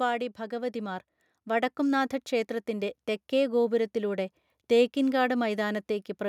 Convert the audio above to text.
ഭഗവതിമാർ വടക്കുംനാഥ ക്ഷേത്രത്തിന്റെ തെക്കേഗോപുരത്തിലൂടെ തേക്കിൻകാട് മൈതാനത്തേക്ക്